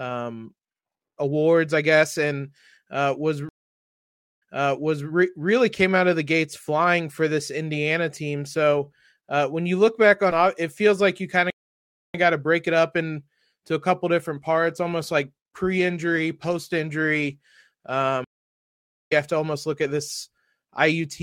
um, awards, I guess, and uh, was re- really came out of the gates flying for this Indiana team. So uh, when you look back on, uh, it feels like you kind of got to break it up and to a couple different parts, almost like pre-injury, post-injury, um, have to almost look at this IU